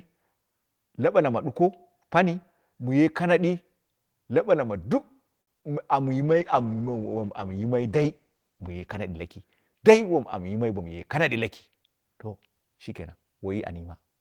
la bulama ɗuko, pami, muye kanadi la bulama duk lamyimai la am yimai dai maye kanadi laki, dai wom amyimai bomuye kanadi laki to shkenan woi an yima,